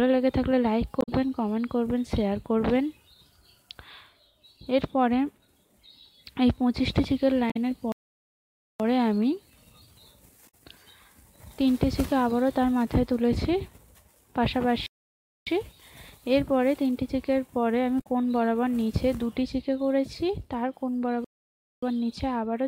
লেগে থাকলে লাইক করবেন কমেন্ট করবেন শেয়ার করবেন এরপরে এই পঁচিশটি চিকের লাইনের পরে আমি তিনটে চিকে আবারও তার মাথায় তুলেছি পাশাপাশি এরপরে তিনটি চিকের পরে আমি কোন বরাবর নিচে দুটি চিকে করেছি তার কোন বরাবর নিচে আবারও